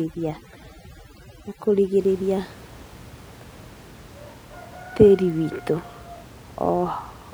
na kũrigĩrĩria tĩĩri witũ.